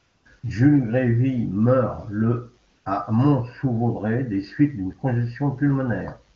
Jules Grévy meurt le à Mont-sous-Vaudrey des suites d'une congestion pulmonaire.